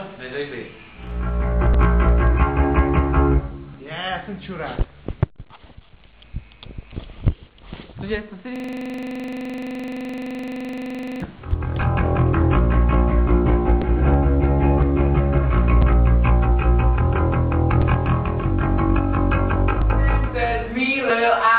Já jsem čurák. Cože, co jsi Ten a